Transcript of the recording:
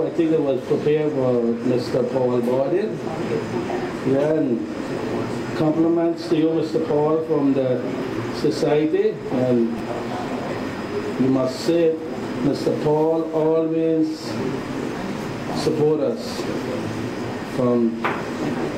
I think it was prepared for Mr. Paul Borden. Yeah, and compliments to you, Mr. Paul, from the society. And you must say, Mr. Paul always support us from